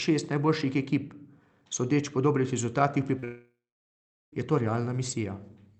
šest najboljših ekip, sodeč po dobrih rezultatih v je to realna misija.